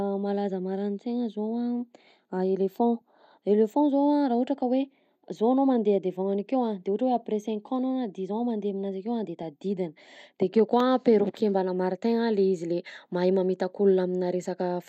malaza maranin-tsaigna zao a: éléphant, éléphant zao a raha ohatra ka hoe zao anao mandeha devant-ny akeo a de ohatra hoe après cinq ans anao na dix ans mandeha aminanjy akeo a de tadidiny, de keo koa perroquet mbanà martaigna le izy le mahay mamitak'olona aminà resaka